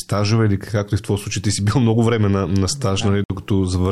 стажове, или както и в твоя случай ти си бил много време на, на стаж, да. нали, докато завършиш.